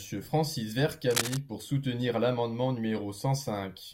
Monsieur Francis Vercamer, pour soutenir l’amendement numéro cent cinq.